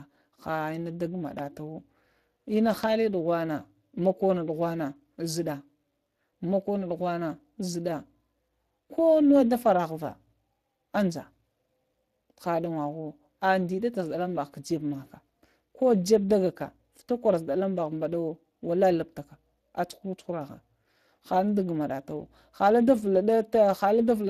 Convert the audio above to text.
ha inuŋda ɗagumə ɗatabuwo ina halə ɗughvana, mokono ɗughvanci zuɗa, mokono ɗughvana suɗa koŋuva ɗa farəvata aŋza ha ɗawavuwo, ah ɗaɗa tu zuɗalamŋbaha kajuwa da jebe maka, ko jebe ɗagaka umŋkwara to zaɗalunŋbaha, ko zebe ɗagaka vata kuro zaɗanjba ho wallahi zuɓtaka cuhuro-cuhuroha, ha ina ɗaghmaɗato, ha laɗ a